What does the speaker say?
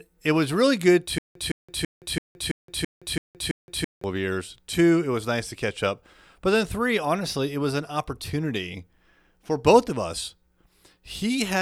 it was really good to of years. Two, it was nice to catch up. But then three, honestly, it was an opportunity for both of us. He had